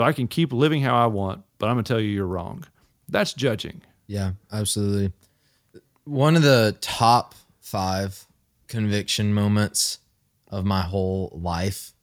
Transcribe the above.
I can keep living how I want, but I'm going to tell you you're wrong. That's judging. Yeah, absolutely. One of the top five conviction moments of my whole life,